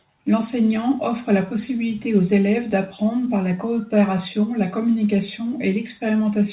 L'enseignant offre la possibilité aux élèves d'apprendre par la coopération, la communication et l'expérimentation.